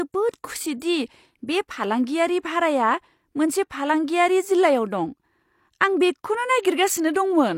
जोबोद खुसि दि बे फालांगियारि भाराया मोनसे फालांगियारि जिल्लायाव दं। आं बेखौनो नागिरगासिनो दंमोन!